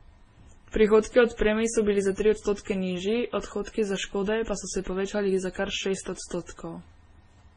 Prihodki od premij so bili za tri odstotke nižji, odhodki za škode pa so se povečali za kar šest odstotkov.